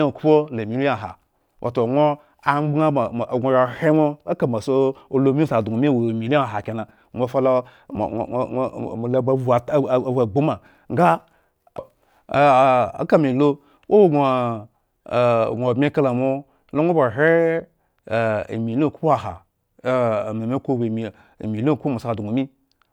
emiliyonokhpo la emiliyon aha, wato ŋwo falo ŋwo-ŋwo-ŋwo. loba. vv vhu ba atagbu manga kame lʊ ogŋo, ah obmi kala mola ŋwo ba ohre emiliyonokhpo moasi adŋomi.